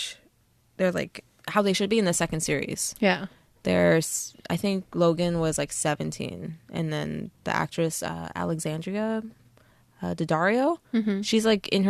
They're like how they should be in the second series. Yeah. There's, I think Logan was like 17, and then the actress uh, Alexandria uh, Daddario, mm-hmm. she's like in her